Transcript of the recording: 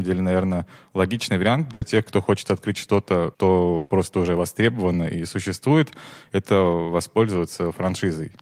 деле, наверное, логичный вариант для тех, кто хочет открыть что-то, то просто уже востребовано и существует, это воспользоваться франшизой.